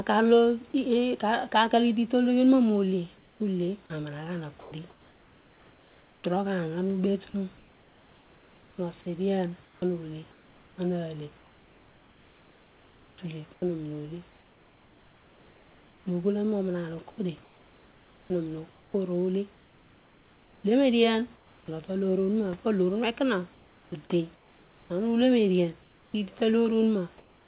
kaar orouigh tologhionuna mole punaarale nanaghanan nakodi udurooghan ana ubeturu nosa edian pana ole udule pana ole udule pana ole. lenedian nalogh talooy obho tohuna po looy obho econa odein. ibha ana ule nedian ulogh talooy obio tonuna